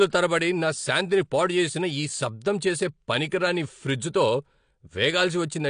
తరబడి నా శాంతిని పాడు చేసిన ఈ శబ్దం చేసే పనికిరాని ఫ్రిజ్తో వేగాల్సి వచ్చిందంటే